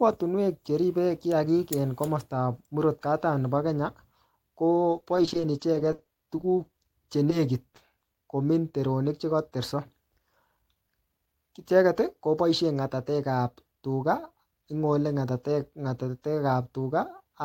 Kokwatunwek che ribe kiyagik en komasta ap murot katam nebo Kenya, koboisien icheket tugun che nekit komin teronik chekaterso. Icheket, koboisie ng'atatek ap tuga, ngole ng'atatek-ng'atatek ap tuga,